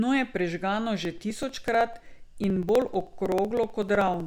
je prežgano že tisočkrat in bolj okroglo kot ravno.